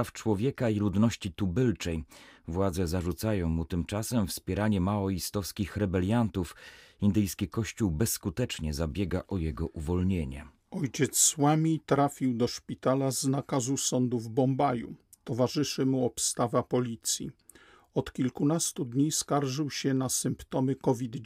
człowieka i ludności tubylczej. Władze zarzucają mu tymczasem wspieranie maoistowskich rebeliantów. Indyjski kościół bezskutecznie zabiega o jego uwolnienie. Ojciec Słami trafił do szpitala z nakazu sądu w Bombaju. Towarzyszy mu obstawa policji. Od kilkunastu dni skarżył się na symptomy